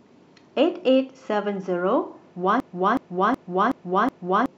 eight eight seven Zero one